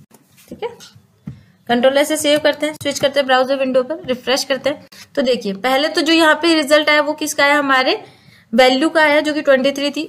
ठीक है कंट्रोलर से सेव करते हैं स्विच करते हैं ब्राउजर विंडो पर रिफ्रेश करते हैं तो देखिए पहले तो जो यहाँ पे रिजल्ट आया वो किसका है हमारे वैल्यू का आया जो कि ट्वेंटी थ्री थी